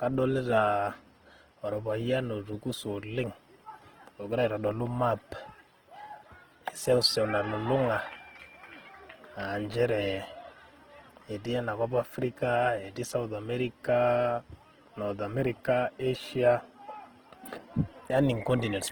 kadolita orpayian otukuse oleng ogira aitodolu map eseuseu nalulung'a aa nchere etii enakop africa, etii south america, North america, Asia yani inkontinents